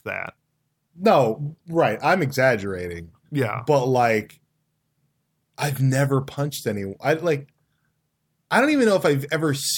that. No, right. I'm exaggerating. Yeah. But like I've never punched anyone. I like I don't even know if I've ever